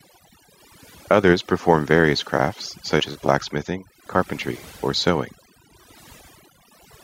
Others perform various crafts such as blacksmithing, carpentry or sewing.